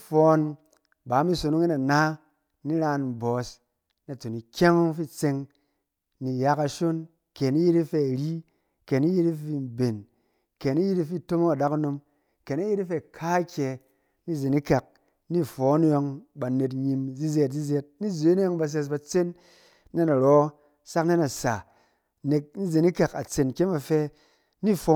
fɔn ba i mi sonong yin ana ni ra yin mbɔs naton ikyɛng ɔng fi tseng ni ya kashon kɛ ni yet afɛ ari, kɛ ni yet afi mben, kɛ ni yet afi kutomong adakunom, kɛ ni yet afɛ kaakyɛ, ni zen ikak ni fɔn e yɔng banet nyim zizɛɛt zizɛɛt. Ni fɔn e yɔng ba sɛs batsen na narɔ, sak na nasa, nɛk ni zen ikak atsen kyem a fɛ, ni fɔn